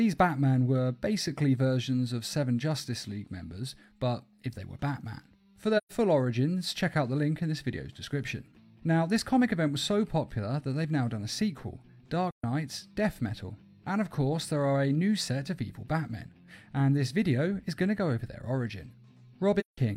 these Batman were basically versions of seven Justice League members, but if they were Batman. For their full origins, check out the link in this video's description. Now, this comic event was so popular that they've now done a sequel, Dark Nights Death Metal. And of course, there are a new set of evil Batmen, and this video is going to go over their origin. Robin King,